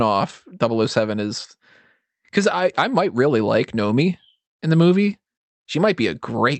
spin-off 007 is cuz I I might really like Nomi in the movie. She might be a great